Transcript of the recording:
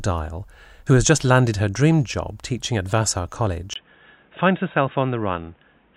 Dial, who has just landed her dream job teaching at Vassar College, finds herself on the run